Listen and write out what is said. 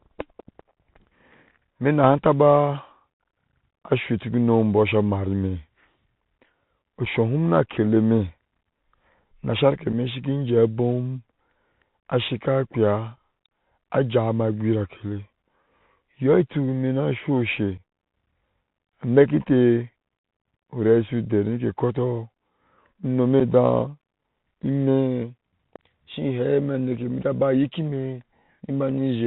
Me- n-ahe taba asutik onom i bɔɔ sa marayɛ mi usohom na keleni na sar ke mi kijeh bou ashi ka. kpaya ajeh mi agwara kele eyɔɔ tuk mi na su she na niki teh urai su dar ni ke kɔɔtɔɔ unomi dɛh imɛ shi hehe a mikeni naka baba ikimi ni bani